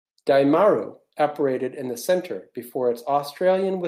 Daimaru operated in the centre before its Australian